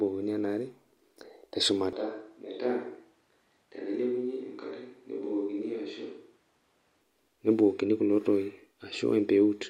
ebukokini enaare, teshumata, metaa, tenailepunye enkare, nebukokini ashu, nebukokini kulo tooi. Ashu empeut.